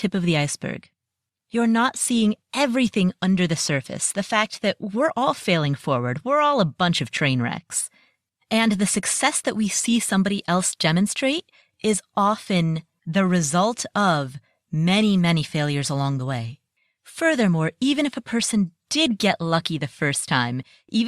of the iceberg. You're not seeing everything under the surface, the fact that we're all failing forward, we're all a bunch of train wrecks. And the success that we see somebody else demonstrate is often the result of many, many failures along the way. Furthermore, even if a person did get lucky the first time, even